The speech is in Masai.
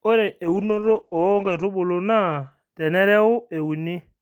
ore eunoto ooo nkaitubulu NAA tenareu euni